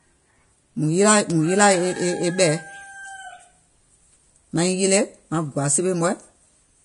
mùŋ yilà e e e ɓɛ̀ɛ, maiŋ yilè maŋ gùà siwè mɔ̀ɛ̀